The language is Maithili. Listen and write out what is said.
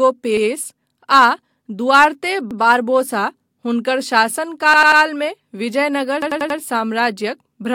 पेस आ दुआर्ते बारबोसा हुनकर शासनकालमे विजयनगर साम्राज्यक